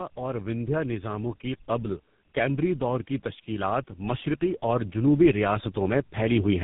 اور وندھیہ نظاموں کی قبل کیمبری دور کی تشکیلات مشرقی اور جنوبی ریاستوں میں پھیلی ہوئی